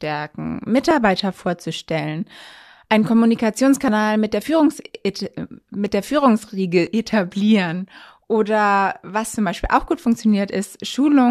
stärken, Mitarbeiter vorzustellen, einen Kommunikationskanal mit der, Führungs mit der Führungsriege etablieren oder was zum Beispiel auch gut funktioniert, ist Schulungen